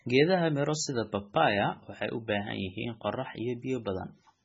Geedaha miro sida papaya waxay u baahan yihiin qorrax iyo biyo badan.